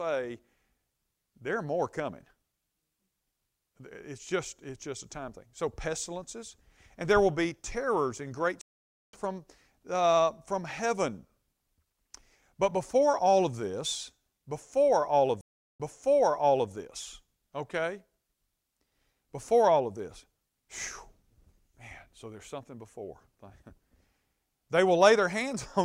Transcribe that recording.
say there are more coming. It's just, it's just a time thing. So, pestilences, and there will be terrors and great from, uh, from heaven. But before all of this, before all of this, okay? Before all of this, whew, man, so there's something before. they will lay their hands on